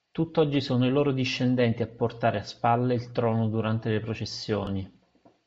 Tutt'oggi sono i loro discendenti a portare a spalle il trono durante le processioni.